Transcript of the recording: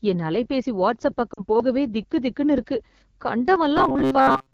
என் அலைப்பேசி வாட்சப் பக்கம் போகவே திக்கு திக்குனு இருக்கு. கண்டவன்லாம் உள்ள வரான்